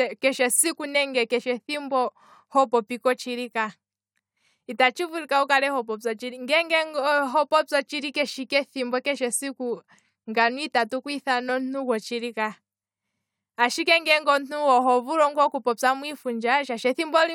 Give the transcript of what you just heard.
keshe ethimbo ho popi otshili ka, ngele oho popi otshili keshe ike ethimbo keshe ike esiku, ngano itatu kwiithana omuntu gotshili ka, ashike ngele oho fulu ngaa oku popyamo iifundaj,